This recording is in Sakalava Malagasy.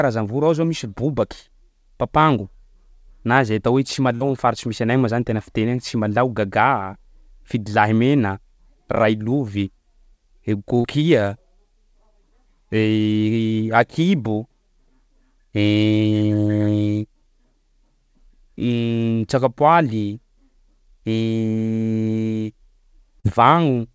karazany voro: ao zao misy bobaky, papango na zay atao hoe tsimalaho am'faritsy misy anay agny moa zany tena fiteny agny tsimalaho, gàgà, fidilahimena, railovy, gôkia, akibo, tsakapoaly, vagno,